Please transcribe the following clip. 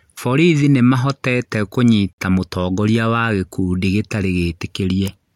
Borithi nĩ mahotete kũnyita mũtongoria wa gĩkundi gĩtarĩ gĩtĩkĩrie